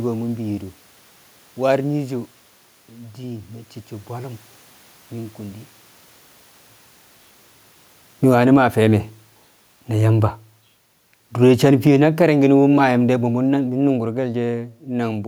mu̱ bi yo̱ do̱, war nyiiso di̱ na cicco bwalu̱m nyi̱ kung di̱ nyi̱ wani maa fe̱e̱me̱ na Yamba dure san fiye̱ na ke̱ri̱ng mu maa yum de̱ bu nu̱ngku̱rke̱l nangbu̱u̱r